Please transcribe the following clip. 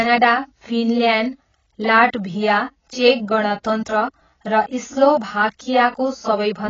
Canada, Finland, Latvia, चेक गणतन्त्र र स्लोभाकियाको सबैभन्दा